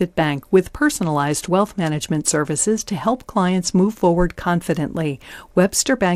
Bank with personalized wealth management services to help clients move forward confidently.